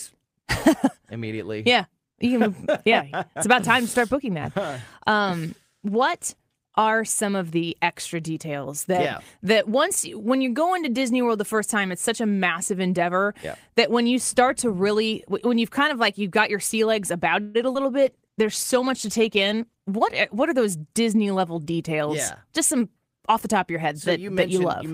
immediately. Yeah, can, yeah, it's about time to start booking that. Um, what are some of the extra details that yeah. that once when you go into Disney World the first time, it's such a massive endeavor yeah. that when you start to really when you've kind of like you've got your sea legs about it a little bit, there's so much to take in what eh, what are those Disney level details? Yeah. Just some off the top of your head so that, you that you love. You